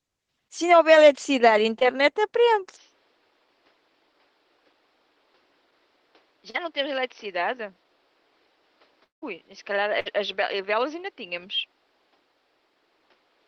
Se não houver eletricidade e internet, aprende-se. Já não temos eletricidade? Ui, se calhar as, as ve- velas ainda tínhamos.